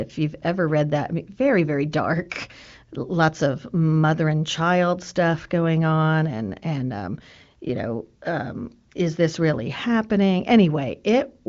If you've ever read that, I mean, very, very dark. Lots of mother and child stuff going on, and and um, you know, um, is this really happening? Anyway, it